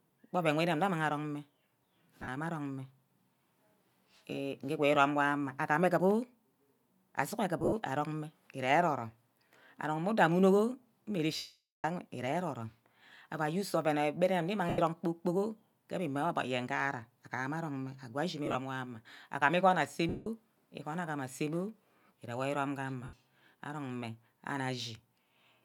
gba oven wor irene amang mme arong mme, amang mme arong mme ige irum wor ga-ama, mme egib oh, asughor egib oh arong mme ere erorome, arong mme uda mme unok oh mme ere enwe ere- erorome ava use oven wi irem mi imagi irong kpor-kpork ke wor ime aye ngara amang arong mme ago ashime irom ewor ga ama agam igun aseme oh igun agam aseme oh ire wor irome ga ama arong mme ana ashi